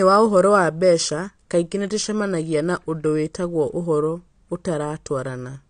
wa ũhoro wa mbeca, kaingĩ nĩ tũcemanagia na ũndũ wĩtagwo ũhoro ũtaratwarana.